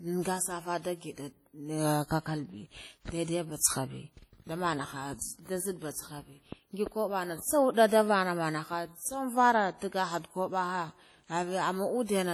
ngasakan ndakin niya kakalbe ndedai ba tsahabe nda manaha nzidda ba tsahabe ngig kabbana tsau nda mana mana tsonvara ndagaha kubbaha ngabe, amma uddena